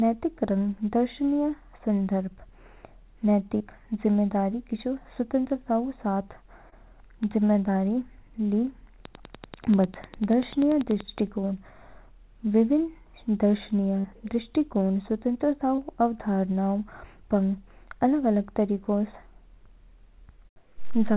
नैतिक रंग दर्शनशास्त्रीय संदर्भऊ। नैतिक जिम्मेदारी किशो स्वतंत्रताऊ साथ नैतिक जिम्मेदारी ली बच। दर्शनशास्त्रीय दृष्टिकोण विभिन्न दर्शनशास्त्रीय दृष्टिकोण स्वतंत्रताऊ अवधारणा पंग अलग-अलग तरीकोंस